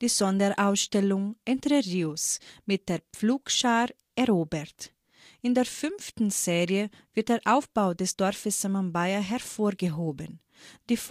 die Sonderausstellung Entre Rios mit der Pflugschar erobert. In der fünften Serie wird der Aufbau des Dorfes Samambaya hervorgehoben. Die